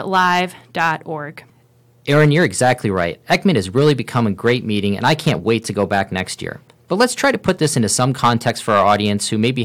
ecmidlive.org. Erin, you're exactly right. ECCMID has really become a great meeting, and I can't wait to go back next year. But let's try to put this into some context for our audience who maybe